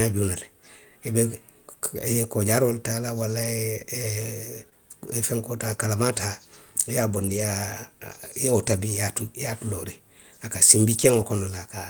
juuna le. I be ko koojaaroo le taa la walla, i ye fenkoo taa, kalamaa taa, i ye a bondi i ye a, i ye wo tabi, i ye a tu, i ye a tu looriŋ. A ka sinbi keŋo kono le, a ka a,